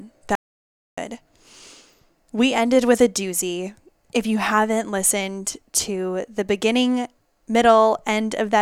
That good. We ended with a doozy. If you haven't listened to the beginning, middle, end of that